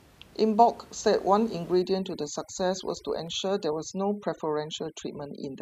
Eng Bock said one ingredient to the success was to ensure there was no preferential treatment in the